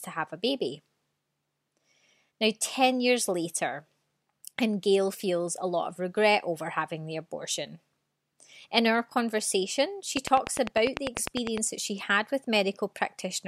to have a baby. Now, 10 years later, and Gail feels a lot of regret over having the abortion. In our conversation, she talks about the experience that she had with medical practitioners